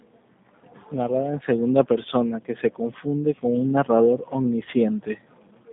Narrada en segunda persona que se confunde con un narrador omnisciente.